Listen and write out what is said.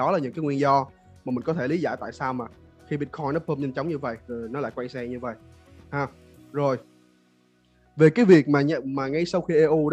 đó là những cái nguyên do mà mình có thể lý giải tại sao mà khi Bitcoin nó pump nhanh chóng như vậy rồi nó lại quay xe như vậy ha rồi về cái việc mà nhận mà ngay sau khi EU